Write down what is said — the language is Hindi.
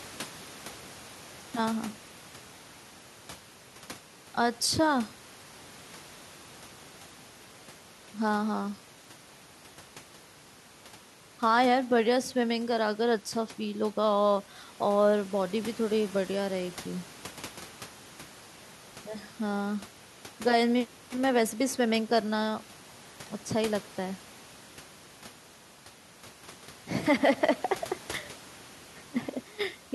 हाँ हाँ अच्छा हाँ हाँ हाँ यार बढ़िया स्विमिंग करा कर अच्छा फील होगा और, और बॉडी भी थोड़ी बढ़िया रहेगी हाँ गर्मी में वैसे भी स्विमिंग करना अच्छा ही लगता है